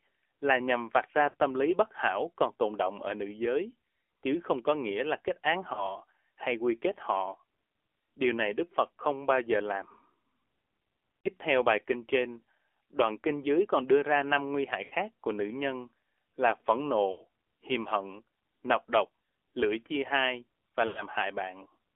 là nhằm vạch ra tâm lý bất hảo còn tồn động ở nữ giới, chứ không có nghĩa là kết án họ hay quy kết họ. Điều này Đức Phật không bao giờ làm. Tiếp theo bài kinh trên, đoạn kinh dưới còn đưa ra năm nguy hại khác của nữ nhân là phẫn nộ, hiềm hận, nọc độc, lưỡi chia hai và làm hại bạn.